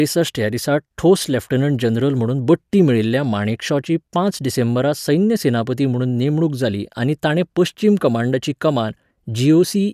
त्रेसश्ट ह्या दिसा ठोस लेफ्टनंट जनरल म्हणून बडटी मेळिल्ल्या माणेकशाची पांच डिसेंबरा सैन्य सेनापती म्हुणून नेमणूक जाली आनी ताणें पश्चीम कमांडाची कमान, जीओसी